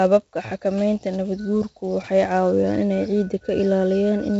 Qaababka xakamaynta nabaadguurku waxay caawiyaan inay ciidda ka ilaaliyaan inay